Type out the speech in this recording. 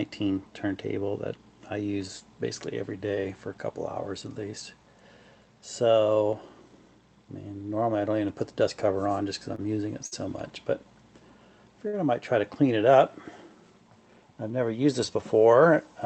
1019 turntable that I use basically every day for a couple hours at least. So, I mean, normally I don't even put the dust cover on just because I'm using it so much, but figured I might try to clean it up. I've never used this before,